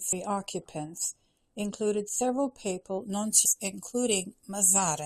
occupants included several papal nuncios, including Mazarin.